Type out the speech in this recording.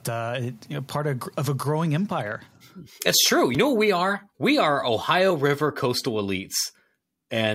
uh, you know, part of, of a growing empire. It's true. You know what we are? We are Ohio River coastal elites, and